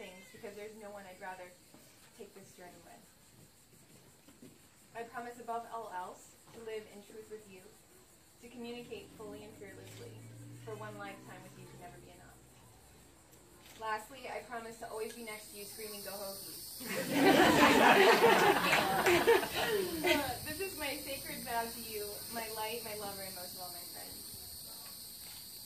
things because there's no one I'd rather take this journey with. I promise above all else to live in truth with you to communicate fully and fearlessly. For one lifetime with you can never be enough. Lastly, I promise to always be next to you screaming, Go Hokies. uh, this is my sacred vow to you, my light, my lover, and most of all, my